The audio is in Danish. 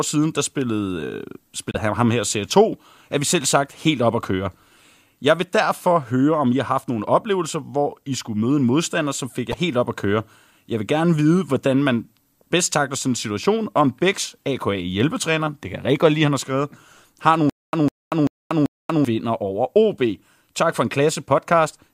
siden, der spillede, øh, spillede ham, ham her serie 2, er vi selv sagt helt op at køre. Jeg vil derfor høre, om I har haft nogle oplevelser, hvor I skulle møde en modstander, som fik helt op at køre. Jeg vil gerne vide, hvordan man bedst takler sådan en situation, om Bæks, AKA hjælpetræner, det kan jeg rigtig godt lide, han har skrevet, har nogle vinder over OB. Tak for en klasse podcast.